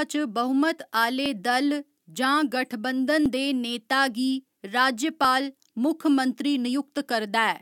च बहुमत आह्‌ले दल जां गठबंधन दे नेता गी राज्यपाल मुक्खमंत्री नयुक्त करदा ऐ।